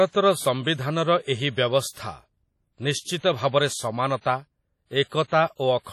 ଭାରତର ସମ୍ବିଧାନର ଏହି ବ୍ୟବସ୍ଥା ନିଶ୍ଚିତଭାବରେ ସମାନତା, ଏକତା ଓ